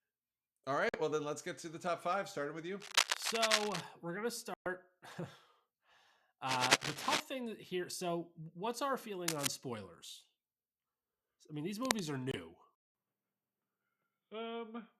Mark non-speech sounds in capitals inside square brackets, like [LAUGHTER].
All right. Well, then let's get to the top five, starting with you. So we're going to start. [LAUGHS] uh, the tough thing here. So, what's our feeling on spoilers? I mean, these movies are new. Um,